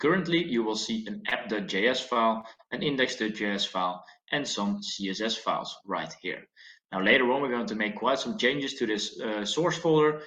currently you will see an app.js file, an index.js file, and some CSS files right here. Now later on, we're going to make quite some changes to this uh, source folder